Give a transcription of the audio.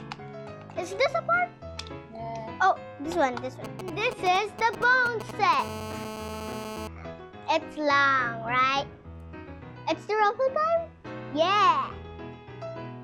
Is this a part? Yeah. Oh, this one, this one. This is the bone set. It's long, right? It's the ruffle time? Yeah.